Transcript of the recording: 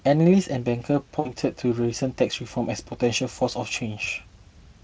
analysts and bankers pointed to recent tax reform as potential force of change